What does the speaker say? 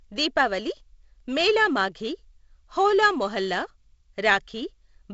Deepavali, Mela Maghi, Hola Mohalla, rakhi,